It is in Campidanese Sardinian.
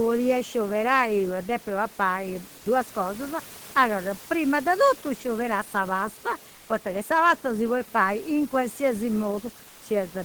podia scioberai po depi papai duas cosa, allora, prima de totu scioberà sa pasta, poita ca sa pasta si podit fai in qualsiasi modu, siat